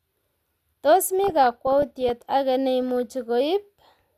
Tos mi kakwautiet age ne imuchi koib?